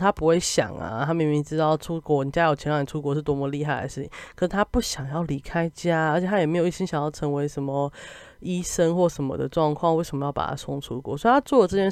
他不会想啊，他明明知道出国，你家有钱让你出国是多么厉害的事情，可他不想要离开家，而且他也没有一心想要成为什么。医生或什么的状况，为什么要把他送出国？所以他做的这件